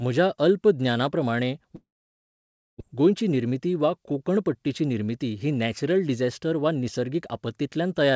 म्हज्या अल्प ज्ञानाप्रमाणे गोंयची निर्मिती वा कोंकणपट्टीची निर्मिती ही नॅचरल डिसॅस्टर वा निसर्गीक आपत्तींतल्यान तयार